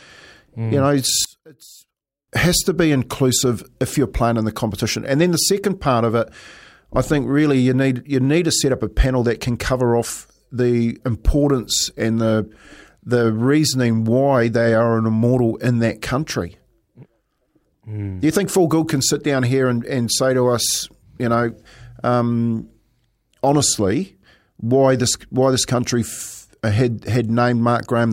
you know it's it's has to be inclusive if you're playing in the competition. And then the second part of it, I think really you need you need to set up a panel that can cover off the importance and the the reasoning why they are an immortal in that country. Mm. Do you think Phil Gould can sit down here and, and say to us, you know, um, honestly, why this why this country f- had had named Mark Graham